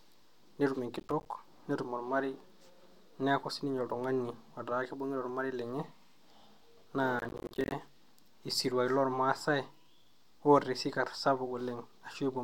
netum enkitok netum olmarei neaku sininye kibungita olarei lenye naa ninye isiruaii lolmaasai otaa esikarr sapuk oleng arashu epuoo